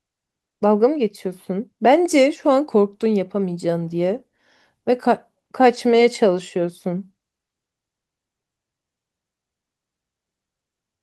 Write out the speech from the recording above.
dalga mı geçiyorsun? Bence şu an korktun yapamayacağın diye ve ka- kaçmaya çalışıyorsun.